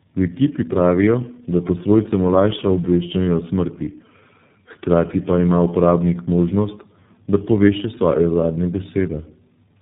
V ekipi pravijo, da to svojcem olajša obveščanje o smrti, hkrati pa ima uporabnik možnost, da pove še svoje zadnje besede.